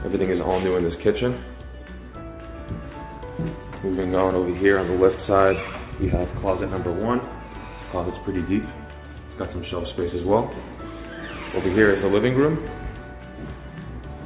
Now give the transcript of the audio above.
Everything is all new in this kitchen. Moving on over here on the left side, we have closet number one. This closet's pretty deep. It's got some shelf space as well. Over here is the living room.